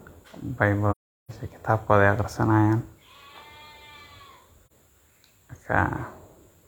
ama kitaabkooda ayay akhrisanayaan.